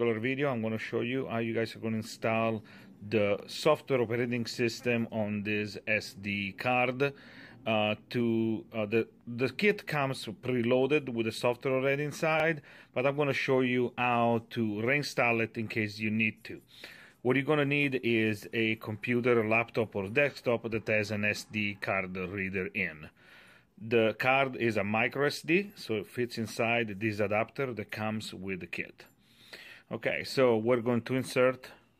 video I'm going to show you how you guys are going to install the software operating system on this SD card. Uh, to uh, the the kit comes preloaded with the software already inside but I'm going to show you how to reinstall it in case you need to. What you're gonna need is a computer, a laptop or desktop that has an SD card reader in. The card is a micro SD, so it fits inside this adapter that comes with the kit. Okay, so we're going to insert